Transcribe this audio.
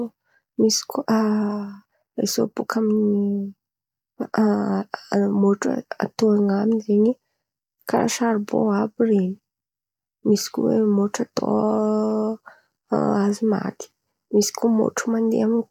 misy resô bôka amy ny ala- môtro e, atao aminany zen̈y karàha sarbòn àby ren̈y, misy kô môtro atao hazo maty, misy koa môtra mandeha amy